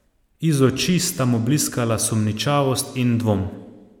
Iz oči sta mu bliskala sumničavost in dvom.